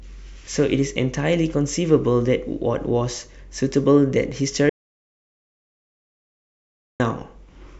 so IT is entirely conceivable that what was suitable that historical now